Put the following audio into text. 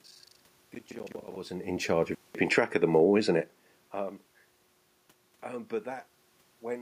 Good job I wasn't in charge of keeping track of them all, isn't it? Um, um, but that went